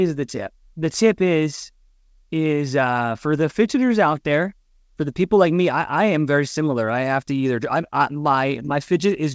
is the tip the tip is is uh, for the fidgeters out there, for the people like me, I, I am very similar. I have to either I, I, my my fidget is